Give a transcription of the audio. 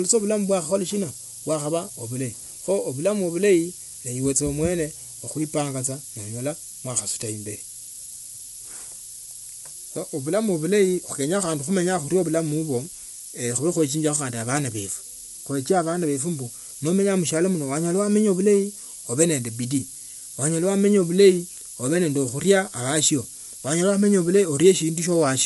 saa bulamu bulayi nise mwene khuipanga nonyola wakhaisuta imbeli khe bulamu bulayi kenya khandi khumenya khurio mu bulamu bubwo kube khandi khuekya abana befu khuekie abana befu mbu nomenya mushialo mno onyala khumenya bulayi, ubee nende bidii khandi nomenya bulahi une nende khuria basio nowenya khumenya bulayi urie shindu shya wasio.